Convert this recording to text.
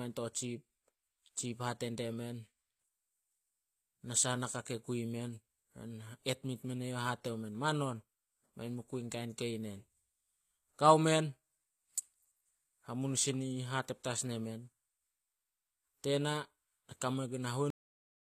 omen to chief. Chief hate die men na saha naka kei kui men. Edmit mene youh, hate omen, manon men mu kui kain kei nen, hamunisin i ih hate petas nemen, "Tena na kame gun nahuenu